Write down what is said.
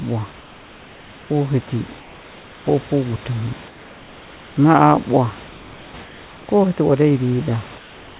ɓwarɓwa ko həti ko pəu gu təm ma a ɓwa ko hətə oada yiɗəyiɗa